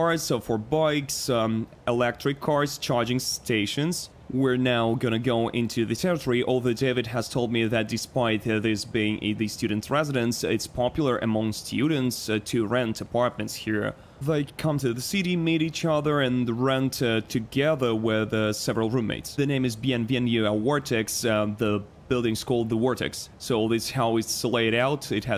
cars, so for bikes, um, electric cars, charging stations we're now gonna go into the territory, although David has told me that despite uh, this being the student residence, it's popular among students uh, to rent apartments here. They come to the city, meet each other, and rent uh, together with uh, several roommates. The name is Bienvenue Vortex, the building's called the Vortex. So this how it's laid out. It